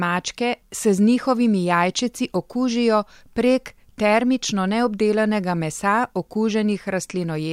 mačke se z njihovimi jajčeci okužijo prek termično neobdelanega mesa okuženih rastlinojedov,